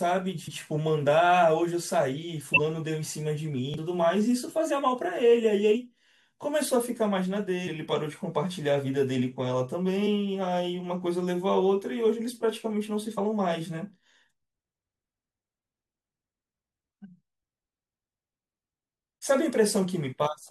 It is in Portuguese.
sabe? De tipo, mandar, "Ah, hoje eu saí, fulano deu em cima de mim tudo mais. E isso fazia mal pra ele. Aí ele começou a ficar mais na dele, ele parou de compartilhar a vida dele com ela também. Aí uma coisa levou a outra e hoje eles praticamente não se falam mais, né? Sabe a impressão que me passa